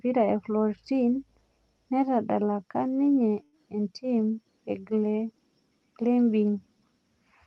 empira Florentin netadalaka ninye entim e Genclerbirligi